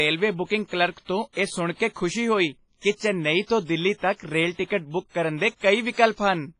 Railway booking clerk ਤੋਂ ਇਹ ਸੁਣ ਕੇ ਖੁਸ਼ੀ ਹੋਈ ਕਿ ਚੇਨਈ ਤੋਂ ਦਿੱਲੀ ਤੱਕ ਰੇਲ ਟਿਕਟ ਬੁੱਕ ਕਰਨ ਦੇ ਕਈ ਵਿਕਲਪ ਹਨ।